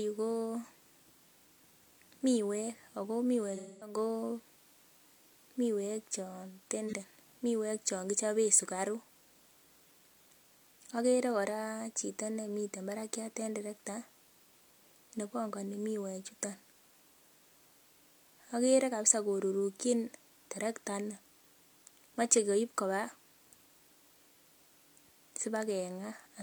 ko miwek ako miwek ko miwek chon tenden miwek chon kichoben sukaruk, okere kora chito nemiten barakiat en terekta nebongoni miwek chuton, okere kabisa korurukyin terekta ni moche koib koba sibakeng'aa